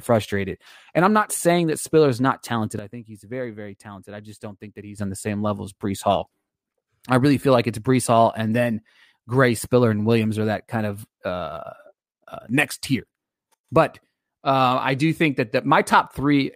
frustrated. And I'm not saying that Spiller's not talented. I think he's very very talented. I just don't think that he's on the same level as Breece Hall. I really feel like it's Breece Hall and then Gray Spiller and Williams are that kind of uh, uh next tier. But uh, I do think that, that my top three,